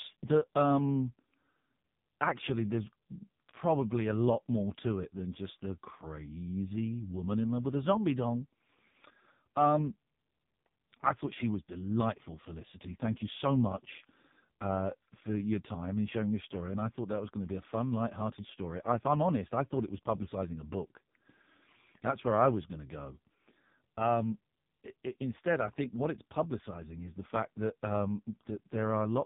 that um, actually there's probably a lot more to it than just the crazy woman in love with a zombie doll. Um, I thought she was delightful, Felicity. Thank you so much uh, for your time and sharing your story. And I thought that was going to be a fun, light-hearted story. if I'm honest, I thought it was publicising a book. That's where I was going to go. Um, instead, I think what it's publicising is the fact that um, that there are lots